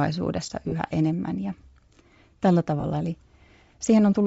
tulevaisuudessa yhä enemmän ja tällä tavalla. Eli siihen on tullut